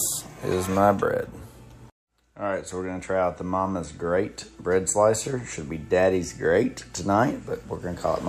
is my bread. All right, so we're gonna try out the Mama's Great bread slicer. Should be Daddy's Great tonight, but we're gonna call it